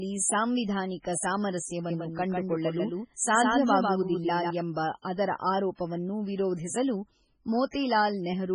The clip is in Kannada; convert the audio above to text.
ಸಾಂವಿಧಾನಿಕ ಸಾಮರಸ್ಯವನ್ನು ಕಂಡುಕೊಳ್ಳಲು ಸಾಧ್ಯವಾಗುವುದಿಲ್ಲ ಎಂಬ ಅದರ ಆರೋಪವನ್ನು ವಿರೋಧಿಸಲು, ಮೋತಿಲಾಲ್ ನೆಹರು